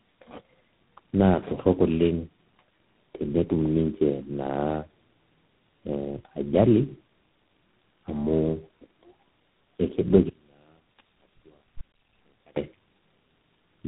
na torok oleng tenetum ninche ajali amu kedoki na ninche enkare